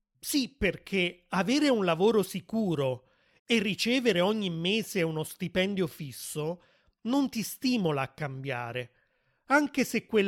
Sì, perché avere un lavoro sicuro e ricevere ogni mese uno stipendio fisso non ti stimola a cambiare, anche se quel